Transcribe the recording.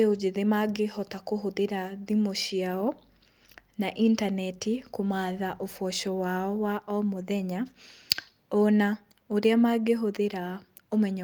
njĩthĩ mangĩhota kũhũthĩra thimũ ciao, na intaneti kũmatha ũboco wao wa o mũthenya. Ona ũrĩa mangĩhũthĩra ũmenyo